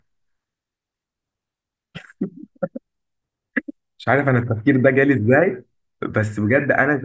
مش عارف انا التفكير ده جالي ازاي بس بجد انا